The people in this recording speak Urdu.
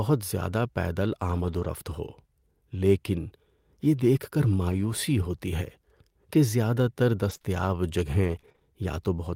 بہت زیادہ پیدل آمد و رفت ہو، لیکن یہ دیکھ کر مایوسی ہوتی ہے کہ زیادہ تر دستیاب جگہیں یا تو بہت